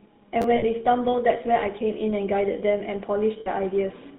and when they stumble that's where I came in and guided them and polished their ideas